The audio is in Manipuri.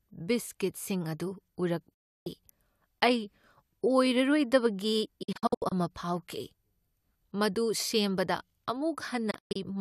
ꯕꯤꯁꯀꯤꯠꯁꯤꯡ ꯑꯗꯨ ꯎꯔꯛꯄꯗꯒꯤ ꯑꯩ ꯑꯣꯏꯔꯔꯣꯏꯗꯕꯒꯤ ꯏꯍꯧ ꯑꯃ ꯐꯥꯎꯈꯤ ꯫ ꯃꯗꯨ ꯁꯦꯝꯕꯗ ꯑꯃꯨꯛ ꯍꯟꯅ ꯑꯩ